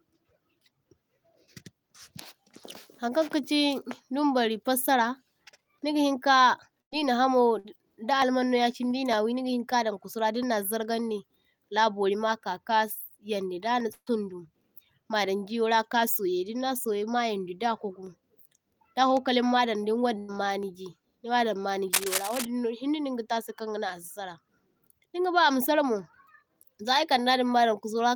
Hankaŋ kachi dumbari fassara, niga hinka dina hamo da almanno yachine de na wee negahiŋ ka daŋ kusura dina zargandi hala bori nimaka ka yandi dana sundu madan jeyora ka soyyea dinna soyyea ma yandi da kwagu kala nimadaŋ din ganda ni maniji nima daŋ ni manijiyora, wadinno hinnano ni gatai asai kaŋ a’sisara. Din gaba ama saramo, za e kanda nima dan kusora